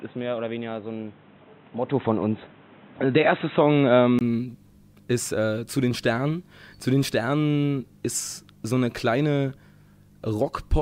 ist mehr oder weniger so ein Motto von uns der erste Song ähm, ist äh, Zu den Sternen. Zu den Sternen ist so eine kleine Rock-Pop-Nummer,